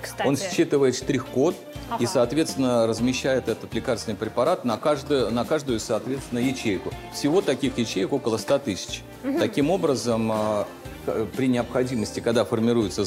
кстати? Он считывает штрих-код ага. и, соответственно, размещает этот лекарственный препарат на каждую, на каждую, соответственно, ячейку. Всего таких ячеек около 100 тысяч. Угу. Таким образом, а, при необходимости, когда формируется